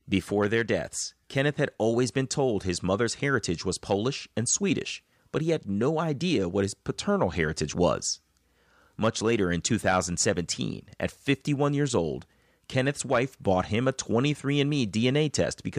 Before their deaths, Kenneth had always been told his mother's heritage was Polish and Swedish, but he had no idea what his paternal heritage was. Much later in 2017, at 51 years old, Kenneth's wife bought him a 23andMe DNA test